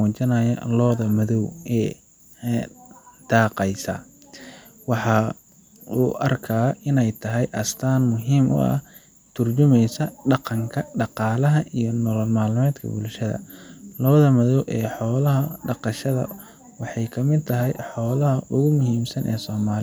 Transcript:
muujinaya lo’da madow ee daaqaysa, waxaan u arkaa inay tahay astaan muhiim ah oo ka turjumaysa dhaqanka, dhaqaalaha, iyo nolol maalmeedka bulshada. Lo'da madow ee xoolaha dhaqashada waxay ka mid tahay xoolaha ugu muhiimsan ee Soomaaliyeed,